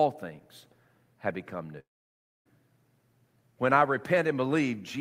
things have become new. When I repent and believe,